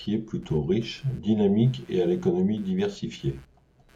plutôt riche, dynamique et à l'économie diversifiée.